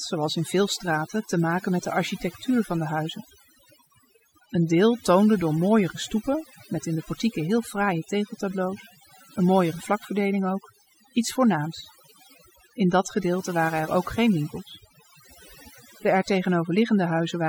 zoals in veel straten, te maken met de architectuur van de huizen. Een deel toonde door mooiere stoepen, met in de portieken heel fraaie tegeltableaus, een mooiere vlakverdeling ook, iets voornaams. In dat gedeelte waren er ook geen winkels. De er tegenoverliggende huizen